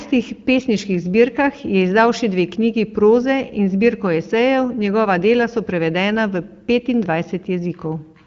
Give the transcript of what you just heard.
pesniških zbirkah je izdal še dve knjigi proze in zbirko esejev, njegova dela so prevedena v petindvajset jezikov.